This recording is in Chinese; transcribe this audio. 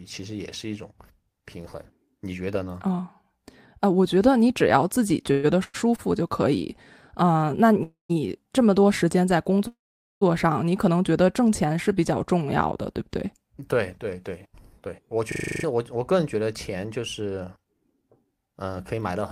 其实也是一种平衡，你觉得呢？啊，啊，我觉得你只要自己觉得舒服就可以。啊，那你这么多时间在工作上，你可能觉得挣钱是比较重要的，对不对？对对对对，我觉我我个人觉得钱就是，嗯，可以买到很